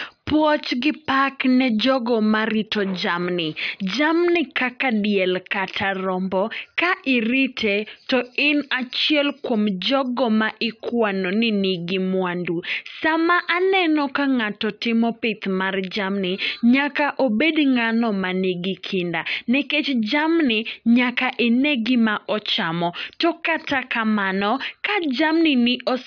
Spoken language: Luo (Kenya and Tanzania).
Puoch gi pak ne jogo ma rito jamni, jamni kaka diel kata rombo ka irite to in achiel kuom jogo ma ikwano ni nigi mwandu. Sama aneno ka ng'ato timo pith mar jamni, nyaka obed ng'ano ma nigi kinda. Nekech jamni nyaka ine gima ochamo. To kata kamano, ka jamni ni ose